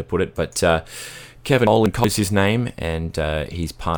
put it. But uh, Kevin Cole is his name, and uh, he's part